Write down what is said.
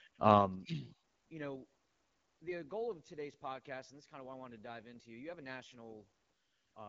um you know the goal of today's podcast and this is kind of why i wanted to dive into you you have a national uh